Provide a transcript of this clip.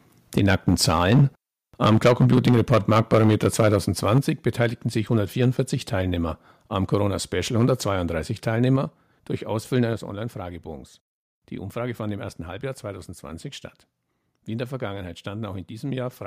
Die nackten Zahlen. Am Cloud Computing Report Marktparameter 2020 beteiligten sich 144 Teilnehmer, am Corona-Special 132 Teilnehmer durch Ausfüllen eines Online-Fragebogens. Die Umfrage fand im ersten Halbjahr 2020 statt. Wie in der Vergangenheit standen auch in diesem Jahr